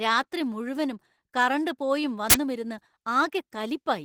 രാത്രി മുഴുവനും കറന്‍റ് പോയും വന്നുമിരുന്ന് ആകെ കലിപ്പായി.